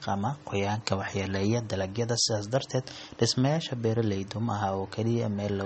ama qoyaanka waxyeelaya dalagyada. Sidaas darteed, dhismayaasha beeraleydu ma aha oo kaliya meel